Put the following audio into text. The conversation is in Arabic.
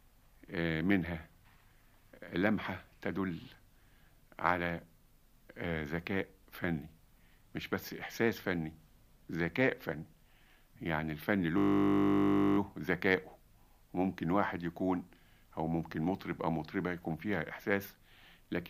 آه، منها لمحة تدل على آه، ذكاء فني مش بس إحساس فني ذكاء فني يعني الفن له ذكائه ممكن واحد يكون أو ممكن مطرب أو مطربة يكون فيها إحساس